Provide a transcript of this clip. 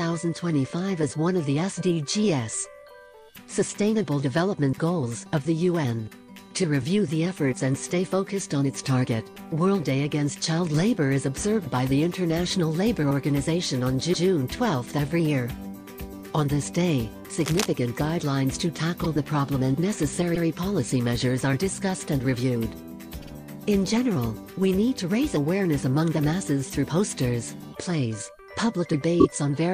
2025 is one of the SDGs Sustainable Development Goals of the UN to review the efforts and stay focused on its target. World Day Against Child Labor is observed by the International Labor Organization on June 12 every year. On this day, significant guidelines to tackle the problem and necessary policy measures are discussed and reviewed. In general, we need to raise awareness among the masses through posters, plays, public debates on